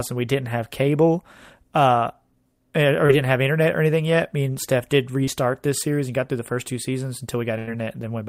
and we didn't have cable, uh, or we didn't have internet or anything yet, me and Steph did restart this series and got through the first two seasons until we got internet and then went